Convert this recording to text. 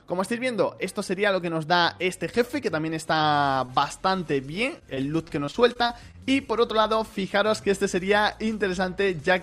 como estáis viendo, esto sería lo que nos da este jefe, que también está bastante bien, el loot que nos suelta. Y por otro lado, fijaros que este sería interesante, ya